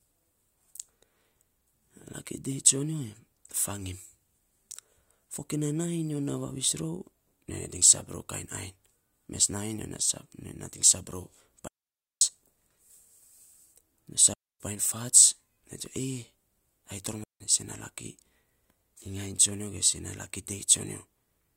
Laki dei tsonyo fagim fokinai nainy nyo naa vavis rou, nyo nating sab rou kain ainy, mes nainy nyo nating sab rou nyo sab painy fats, nyo tsue, ee, ai toroman sen na laki ingainy tsonyo ge laki dei tsonyo.